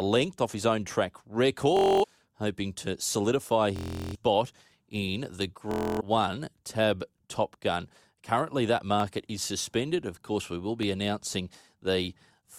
length off his own track record, hoping to solidify spot in the Group 1 Tab Top Gun. Currently, that market is suspended. Of course, we will be announcing the